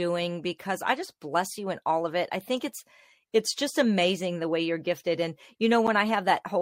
doing because I just bless you in all of it. I think it's, it's just amazing the way you're gifted. And, you know, when I have that whole